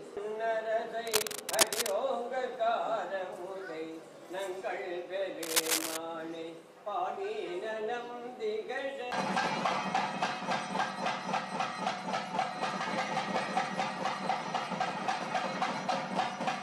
நரதை அடியோங்க காரமுலை நங்கள் பெருமானை பாடி நலம் திகழ